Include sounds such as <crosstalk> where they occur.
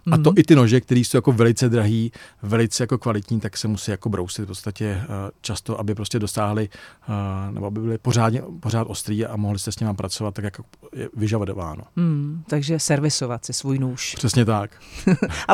a to mhm. i ty nože, které jsou jako velice drahý, velice jako kvalitní, tak se musí jako brousit v podstatě eh, často, aby prostě dosáhly, eh, nebo aby byly pořádně, pořád ostrý a mohli se s nimi pracovat tak, jak je vyžadováno. Hmm, takže servisovat si svůj nůž. Přesně tak. <laughs>